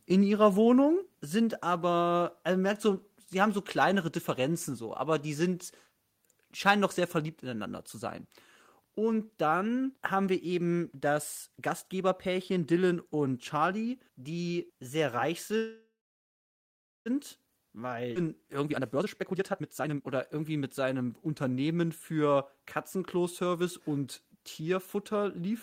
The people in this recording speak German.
in ihrer Wohnung, sind aber, also man merkt so, sie haben so kleinere Differenzen so, aber die sind, scheinen noch sehr verliebt ineinander zu sein. Und dann haben wir eben das Gastgeberpärchen Dylan und Charlie, die sehr reich sind, weil Dylan irgendwie an der Börse spekuliert hat mit seinem oder irgendwie mit seinem Unternehmen für Katzenklo-Service und Tierfutterlieferung.